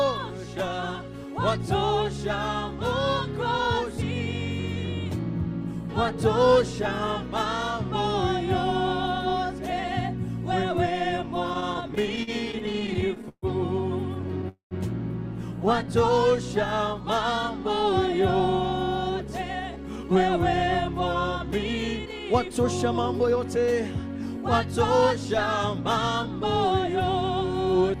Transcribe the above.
watosha Mwokozi, watosha mambo yote, wewe mwaminifu, watosha mambo yote, wewe mwaminifu, watosha mambo yote, watosha mambo yote,